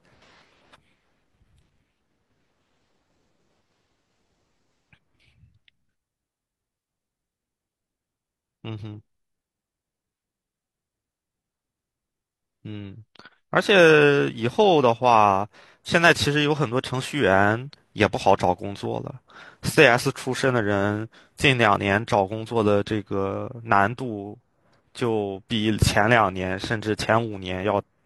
嗯哼。嗯，而且以后的话，现在其实有很多程序员也不好找工作了。CS 出身的人，近两年找工作的这个难度就比前两年甚至前五年要